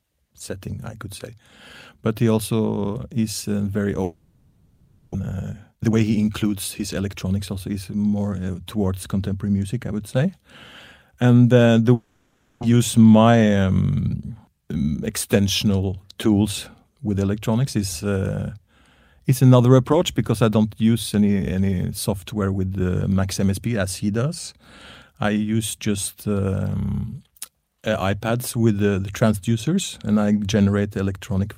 setting, I could say. But he also is uh, very uh, the way he includes his electronics also is more uh, towards contemporary music, I would say. And uh, the use my um, um extensional tools with electronics is uh, it's another approach because I don't use any any software with uh, Max MSP as he does. I use just um, uh, iPads with the, the, transducers, and I generate electronic